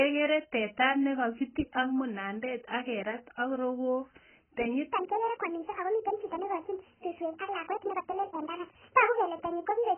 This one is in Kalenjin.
kegere teta nekakirat en munandet ak rokook, tenyitoon kegere koamisie ak miten chito neikochin suswek, ak lakwet nekotelel en tabaan. Togu kele tenyiiko kiik